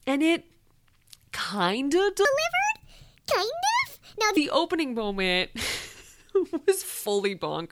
And it kinda delivered. Kind of. Now, the opening moment. was fully bonkers.